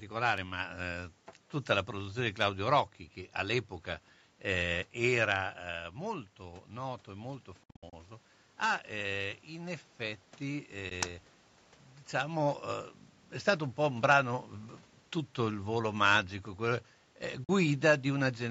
particolare, ma eh, tutta la produzione di Claudio Rocchi, che all'epoca eh, era eh, molto noto e molto famoso, ha in effetti, diciamo, è stato un po' un brano, tutto il volo magico, quello, guida di una